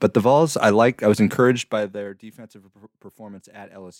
but the Vols, I like. I was encouraged by their defensive per- performance at LSU